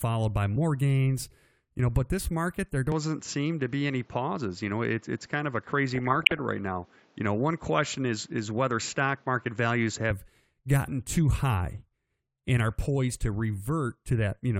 followed by more gains. You know, but this market, there doesn't seem to be any pauses. You know, it's it's kind of a crazy market right now. You know, one question is is whether stock market values have gotten too high and are poised to revert to that, you know,